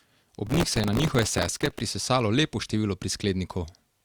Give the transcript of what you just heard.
Ob njih se je na njihove seske prisesalo lepo število prisklednikov.